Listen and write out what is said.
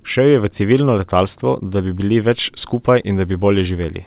Šel je v civilno letalstvo, da bi bili več skupaj in da bi bolje živeli.